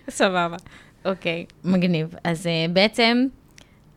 סבבה. אוקיי, okay. מגניב. אז uh, בעצם,